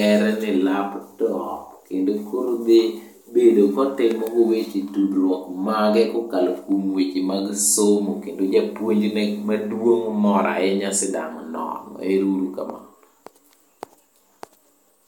ngere ni laptop. Kendo koro odhi bedo kotimo go weche tudruok mage kokalo kuom weche mag somo kendo japuonjne maduong' moro ahinya sidang' nono, ero uru kamano.